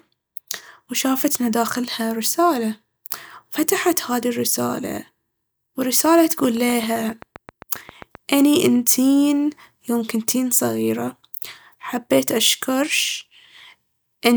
وشافت ان داخلها رسالة. فتحت هاذي الرسالة والرسالة تقول ليها "أني إنتين يوم كنتين صغيرة، حبيت أشكرش